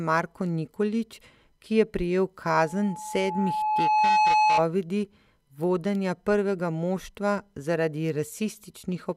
Marko Nikolić, ki je prejel kazen sedmih tekem prepovedi vodenja prvega moštva zaradi rasističnih